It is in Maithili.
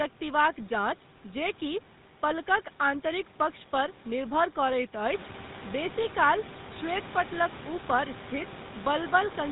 कंजंक्टिवाक जाँच, जे कि पलकक आन्तरिक पक्ष पर निर्भर करैत अछि, बेसीकाल श्वेतपटलक ऊपर स्थित बल्बल